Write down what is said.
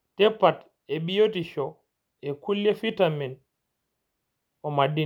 Tipat ebiotisho e kulie fitamen o madini.